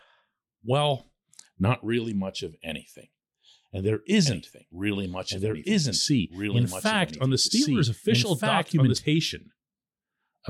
well, not really much of anything. And there isn't really much of anything to see. In fact, on the Steelers' official documentation